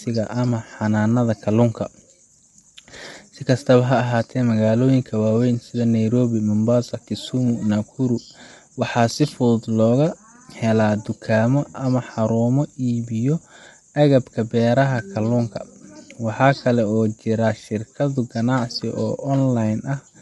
ama xanaanada kalluunka. Si kastaba ha ahaatee, magaalooyinka waaweyn sida Nairobi, Mombasa, Kisumu, iyo Nakuru, waxaa si fudud looga helaa dukaamo ama xarumo iibiyo agabka beeraha kalluunka. Waxa kale oo jira shirkado ganacsi oo online ah